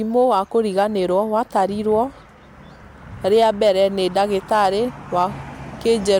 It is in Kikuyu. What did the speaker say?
wa kũriganĩrwo watarĩirio rĩa mbere nĩ ndagĩtarĩ wa